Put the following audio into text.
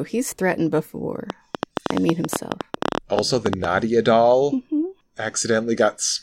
He's threatened before. I mean himself. Also, the Nadia doll mm-hmm. accidentally got